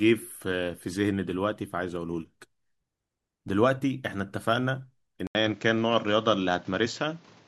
جه في في ذهني دلوقتي فعايز اقوله لك دلوقتي احنا اتفقنا ان ايا كان نوع الرياضة اللي هتمارسها